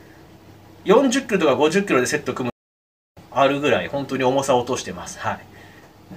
40キロとか50キロでセット組あるぐらい本当に重さを落としてます。はい、